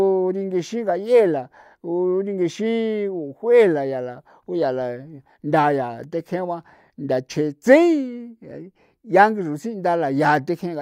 ringi xingayee la ku ringixi o juee la yaa la nthaa tjekjee ba ntha chjetsi yaa rutsinda la yaa tjengeyaandee